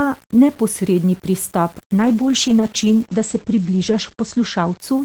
neposredni pristop najboljši način, da se približaš poslušalcu?